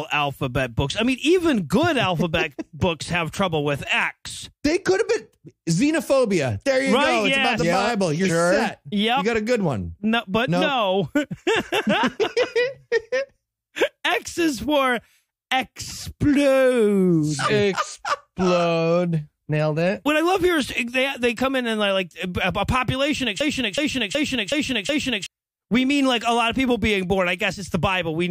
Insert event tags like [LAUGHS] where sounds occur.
alphabet books. I mean, even good alphabet [LAUGHS] books have trouble with X. They could have been xenophobia. There you right? go. It's yes. about the yep. Bible. You're sure. set. Yep. You got a good one. No, but no. [LAUGHS] X is for explode. Explode. Nailed it. What I love here is they they come in and like, like a population we mean like a lot of people being born. I guess it's the Bible. We